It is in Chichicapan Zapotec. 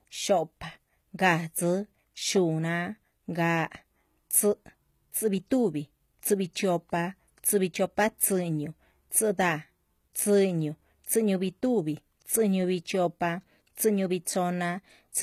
xo´pa, gahdzí, xuhnnaa, ga´, tzí, tzíbituhbi, tzíbichiopa, tzíbichiopatziñuh, tzídah, tzíñuh, tzíñuhbituhbi. tzíñuhbichiopa, tziñuhbichohnna,